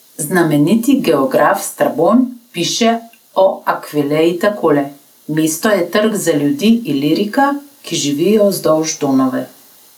Znameniti geograf Strabon piše o Akvileji takole: "Mesto je trg za ljudi Ilirika, ki živijo vzdolž Donave.